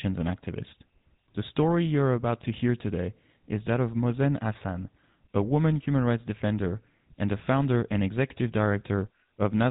and activists. The story you're about to hear today is that of Mozn Hassan, a woman human rights defender and the founder and executive director of